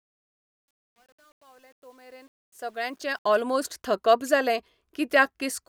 पणजे वाटेंतल्यान मडगांव पावले तो मेरेन सगळ्यांचे ऑलमोस्ट थकप जालें कित्याक की